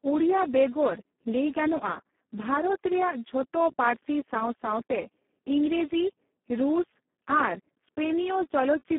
ᱳᱲᱤᱭᱟᱹ ᱵᱮᱜᱚᱨ ᱞᱟᱹᱭᱜᱟᱱᱚᱜᱼᱟ ᱵᱷᱟᱨᱚᱛ ᱨᱮᱭᱟᱜ ᱡᱷᱚᱛᱚ ᱯᱟᱹᱨᱥᱤ ᱥᱟᱣ ᱥᱟᱣ ᱛᱮ ᱤᱝᱨᱮᱡᱤ, ᱨᱩᱥ, ᱟᱨ ᱥᱯᱮᱱᱤᱭᱚ ᱪᱚᱞᱚᱛᱪᱤᱛᱟᱹᱨ